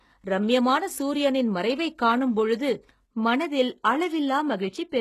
ரம்யமான‌ சூரியனின் மறைவை காணும்பொழுது மனதில் அளவில்லா மகிழ்ச்சி